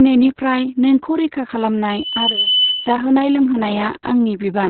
दिनैनिफ्राय, नोंखौ रैखा खालामनाय आरो जाहोनाय लोंहोनाया आंनि बिबान।